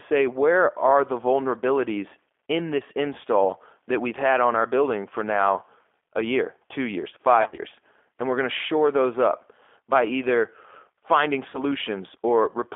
say, where are the vulnerabilities in this install that we've had on our building for now a year, two years, five years. And we're going to shore those up by either finding solutions or